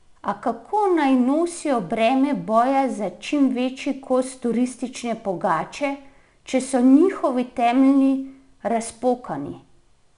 A kako naj nosijo breme boja za čim večji kos turistične pogače, če so njihovi temelji razpokani?